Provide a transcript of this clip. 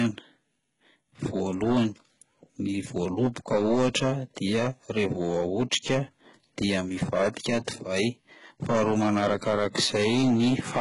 voalohany, ny voaloboka ohatra dia raha vao ahotrika dia mivadika divay; faharoa manarakarak'izay ny